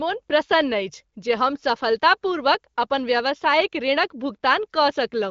मोन प्रसन्न अछि जे हम सफलतापूर्वक अपन व्यावसायिक ऋणक भुगतान कऽ सकलहुँ।